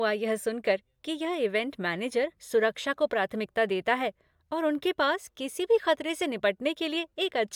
यह सुनकर कि यह ईवेंट मैनेजर सुरक्षा को प्राथमिकता देता है और उनके पास किसी भी खतरे से निपटने के लिए एक